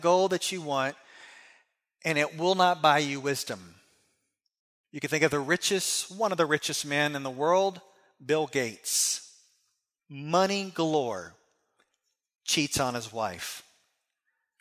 gold that you want, and it will not buy you wisdom. You can think of the richest, one of the richest men in the world, Bill Gates. Money galore cheats on his wife.